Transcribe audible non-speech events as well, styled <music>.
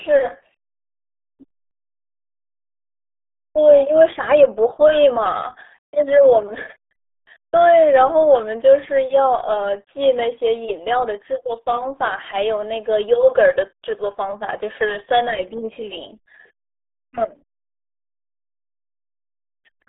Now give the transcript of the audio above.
是对，因为啥也不会嘛，就是我们 <laughs> 对，然后我们就是要呃记那些饮料的制作方法，还有那个 yogurt 的制作方法，就是酸奶冰淇淋。嗯，